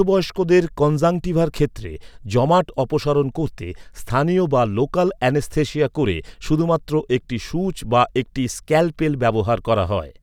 প্রাপ্তবয়স্কদের কনজাংটিভার ক্ষেত্রে জমাট অপসারণ করতে, স্থানীয় বা লোকাল অ্যানেস্থেশিয়া ক’রে শুধুমাত্র একটি সুচ বা একটি স্ক্যালপেল ব্যবহার করা হয়।